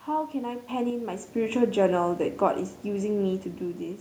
how can I pen in my spiritual journal that God is using me to do this